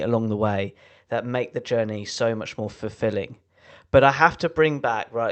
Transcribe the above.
along the way that make the journey so much more fulfilling. But I have to bring back right